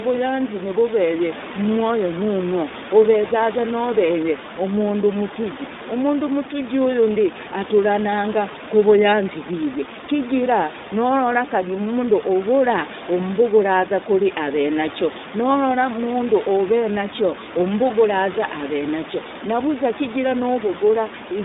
uvuyanzi nuvuveye mumwoyo gugwo ovezaza noveye umundu umutuji, umundu umutuji huyu aturanga kuvuyanzi vyivye. Chigira norora kari umundu uvura umbuguraza kure ov nacho. norora umundu ov nacho umbuguraza ove nacho. navuzwa kigira nuvugura